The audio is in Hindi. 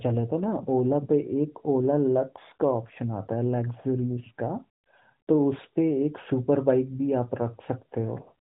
चले तो ना ओला पे एक ओला लक्स का ऑप्शन आता है लग्जरीज का तो उस पे एक सुपर बाइक भी आप रख सकते हो